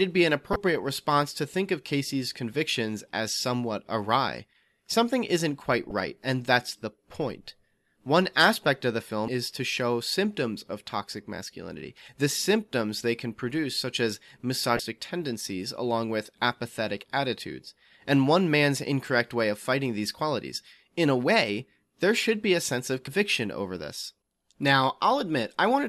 be an appropriate response to think of Casey's convictions as somewhat awry. Something isn't quite right, and that's the point. One aspect of the film is to show symptoms of toxic masculinity, the symptoms they can produce, such as misogynistic tendencies along with apathetic attitudes, and one man's incorrect way of fighting these qualities. In a way, there should be a sense of conviction over this. Now, I'll admit, I wanted